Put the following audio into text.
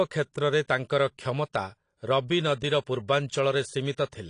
କ୍ଷେତ୍ରରେ ତାଙ୍କର କ୍ଷମତା ରବି ନଦୀର ପୂର୍ବାଞ୍ଚଳରେ ସୀମିତ ଥିଲା